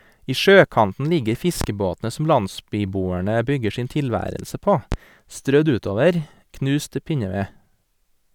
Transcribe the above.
I sjøkanten ligger fiskebåtene som landsbyboerne bygger sin tilværelse på, strødd utover , knust til pinneved.